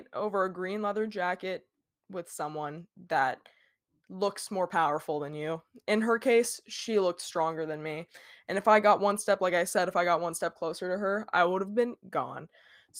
over a green leather jacket with someone that looks more powerful than you. In her case, she looked stronger than me. And if I got one step, like I said, if I got one step closer to her, I would have been gone.